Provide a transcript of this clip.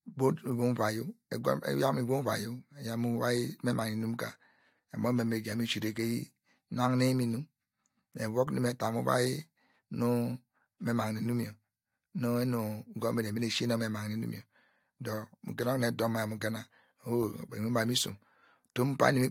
but ivom uvai yor, eyaw mu ivom uvai o eyaw mu uvai inum magne ka emon ubo mu eva me ja me sireke magnem inum eva okunu meta mu uvai nu mu magne inum yor nu govment emenen ya sieyor, dor mu gen okunu edo na yor mu gena, oho inwin baw mu isom utom pani me